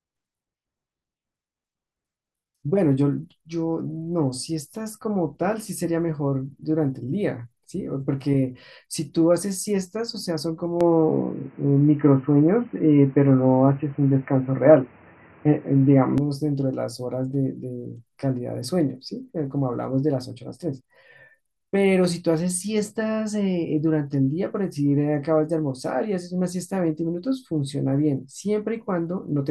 Bueno, yo, yo no, si estás como tal, sí sería mejor durante el día, ¿sí? O- Porque si tú haces siestas, o sea, son como eh, microsueños, eh, pero no haces un descanso real, eh, eh, digamos, dentro de las horas de, de calidad de sueño, ¿sí? Eh, Como hablamos de las 8 a las 3. Pero si tú haces siestas eh, eh, durante el día, por decir, eh, acabas de almorzar y haces una siesta de 20 minutos, funciona bien, siempre y cuando no te